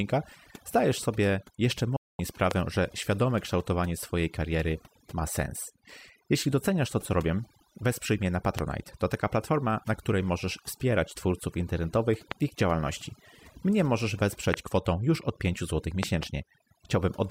odcinka zdajesz sobie jeszcze mocniej sprawę, że świadome kształtowanie swojej kariery ma sens. Jeśli doceniasz to, co robię, wesprzyj mnie na Patronite. To taka platforma, na której możesz wspierać twórców internetowych w ich działalności. Mnie możesz wesprzeć kwotą już od 5 zł miesięcznie. Chciałbym